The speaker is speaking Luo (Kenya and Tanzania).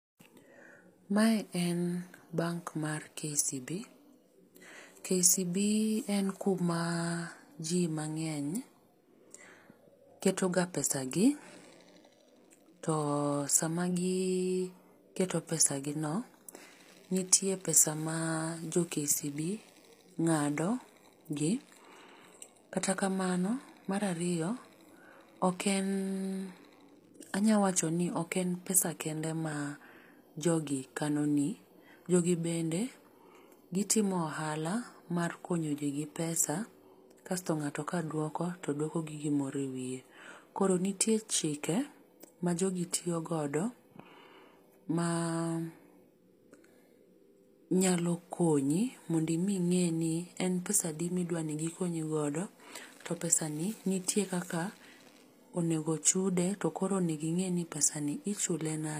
Mae en bank mar KCB. KBC en kuma ji mang'eny ketoga pesagi to sama giketo pesagino, nitie pesa ma jo KCB ng'ado gi, kata kamano mar ariyo ok en anyalo wacho ni ok en pesa kende ma jogi kanoni, jogi bende gitimo ohala mar konyo ji gi pesa kasto ng'ato kaduoko to duoko gi gimoro ewiye. Koro nitie chike majogi tiyo godo ma nyalo konyi mondo mi ing'e ni en pesadi midwa ni gikonyi godo to pesani nitie kaka onego chude to koro onego ing'e ni to pesani ichule nade.